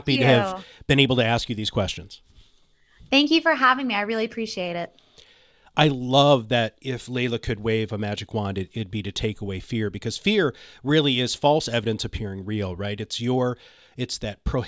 happy you. to have been able to ask you these questions. Thank you for having me. I really appreciate it. I love that if Layla could wave a magic wand, it, would be to take away fear because fear really is false evidence appearing real, right? It's your, it's that pro-